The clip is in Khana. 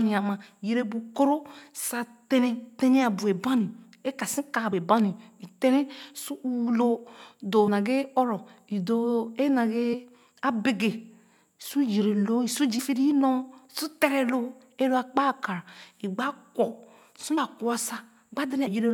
ama yerɛ bu kɔron sa tene tene a bua-ban’ ee ka si ka abua-bani ee tere sa su ɔɔ loo doo naghe ɔrɔ i doo naghe a bèke su yɛrɛ loo isu zii fiifi nɔr su tere loo ee lo a kpa-a-kara i gba kwɔ sor yaa kwɔ sa igba dèdèn yɛrɛ